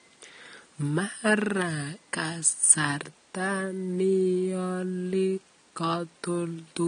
Mara kasarta neole kotoldoloik